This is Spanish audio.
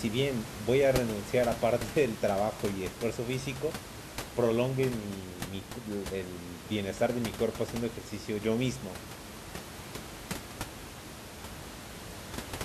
si bien voy a renunciar a parte del trabajo y esfuerzo físico, prolongue mi, mi- el bienestar de mi cuerpo haciendo ejercicio yo mismo,